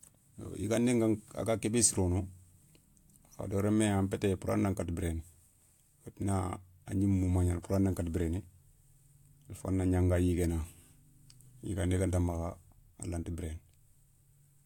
Yiganden nga a ga ke bé sirono, hadama remme an pette pourra nan kata biréné wotina a gnimé mouma gna pourra na katta biréné il faut ana gna anga yiguéna yigandé ganta makha a lanta biréné.